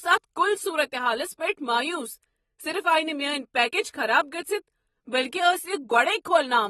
اتھ کُل صورت حالس پیٹھ مایوس۔ صرف آیہ نہٕ میٲنہِ پیکج خراب گٔژھتھ، بٔلكہِ ٲس یہ گۄڈٕیہ كھولنہٕ